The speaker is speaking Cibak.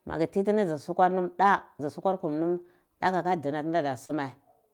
magi ti tni dzi sukar nama dzu sukar nam aka ndina tinada suma